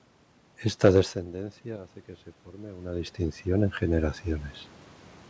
Esta descendencia hace que se forme una distinción en generaciones.